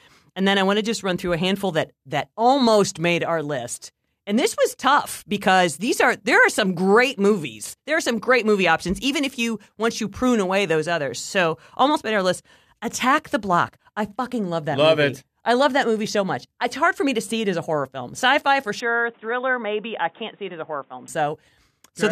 And then I want to just run through a handful that that almost made our list. And this was tough because these are there are some great movies. There are some great movie options, even if you once you prune away those others. So almost made our list. Attack the Block. I fucking love that love movie. it. I love that movie so much. It's hard for me to see it as a horror film. Sci-fi for sure, thriller maybe. I can't see it as a horror film. So, so